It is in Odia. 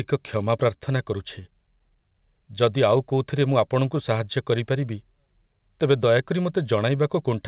କ୍ଷମା ପ୍ରାର୍ଥନା କରୁଛି! ଯଦି ଆଉ କୋଉଥିରେ ମୁଁ ଆପଣଙ୍କୁ ସାହାଯ୍ୟ କରିପାରିବି, ତେବେ ଦୟାକରି ମୋତେ ଜଣାଇବାକୁ କୁଣ୍ଠା